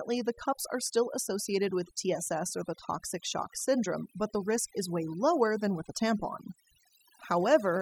the cups are still associated with TSS or the toxic shock syndrome, but the risk is way lower than with a tampon. However,